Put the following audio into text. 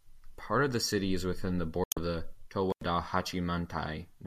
Part of the city is within the borders of the Towada-Hachimantai